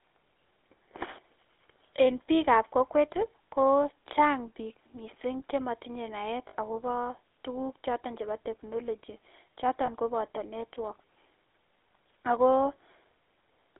En biikab kokwet ko chang biik mising chematinye naet akobo tuguk choto chebo technology choton koboto network ako